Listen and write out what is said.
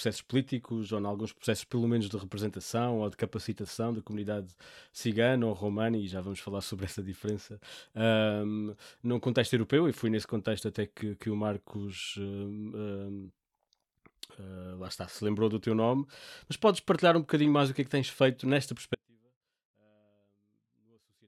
processos políticos ou em alguns processos, pelo menos, de representação ou de capacitação da comunidade cigana ou romana, e já vamos falar sobre essa diferença, um, num contexto europeu, e foi nesse contexto até que, que o Marcos. Um, um, Uh, lá está, se lembrou do teu nome, mas podes partilhar um bocadinho mais o que é que tens feito nesta perspectiva,